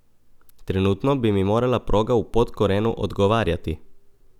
Trenutno bi mi morala proga v Podkorenu odgovarjati.